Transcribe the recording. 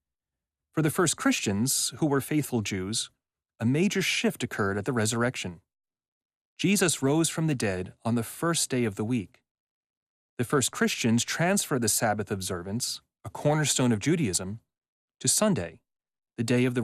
For the first Christians, who were faithful Jews, a major shift occurred at the resurrection. Jesus rose from the dead on the first day of the week. The first Christians transferred the Sabbath observance, a cornerstone of Judaism, to Sunday, the day of the